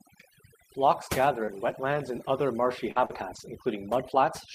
Flocks gather in wetlands and other marshy habitats, including mud flats,